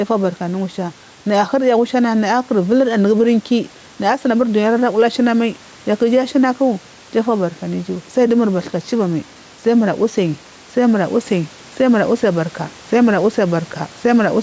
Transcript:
unu musha naya hurya naya kura fuliyar dugu inki daburi ki naya suniburi dunyari alawul ashina mai kija ashinaku ijufobarka anu iju sai dumurbatha chuba mai sai mur awusain sal murawusan chuba mal sal murawusa in sal murawusan sa muranafi barka sai mura wussibarka sai mura